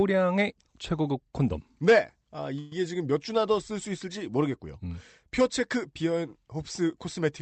소량의 최고급 콘돔 네 아, 이게 지금 몇 주나 더 쓸 수 있을지 모르겠고요. 음. 퓨어체크 비언 홉스 코스메틱에서